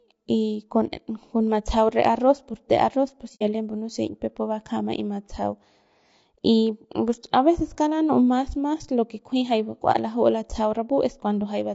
y con matsajau re arroz pus re arroz ya lembu nuse'eik peuk pu bakja ma'ey matsajau y pus a veces kauk lanu'u mas mas lo que kunji kua laju'u latsajau rapu es cuando jay